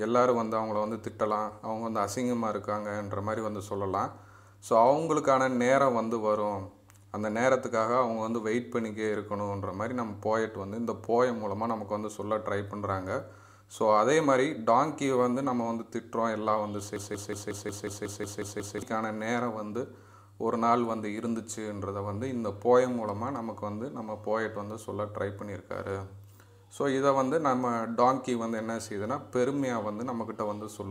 எல்லோரும் வந்து அவங்கள வந்து திட்டலாம் அவங்க வந்து அசிங்கமாக இருக்காங்கன்ற மாதிரி வந்து சொல்லலாம் ஸோ அவங்களுக்கான நேரம் வந்து வரும் அந்த நேரத்துக்காக அவங்க வந்து வெயிட் பண்ணிக்கே இருக்கணுன்ற மாதிரி நம்ம போயட் வந்து இந்த போயம் மூலமாக நமக்கு வந்து சொல்ல ட்ரை பண்ணுறாங்க ஸோ அதே மாதிரி டாங்கியை வந்து நம்ம வந்து திட்டுறோம் எல்லாம் வந்து டாங்கிக்கான நேரம் வந்து ஒரு நாள் வந்து இருந்துச்சுன்றதை வந்து இந்த போயம் மூலமாக நமக்கு வந்து நம்ம போயட் வந்து சொல்ல ட்ரை பண்ணியிருக்காரு ஸோ இதை வந்து நம்ம டாங்கி வந்து என்ன செய்யுதுன்னா பெருமையாக வந்து நம்மக்கிட்ட வந்து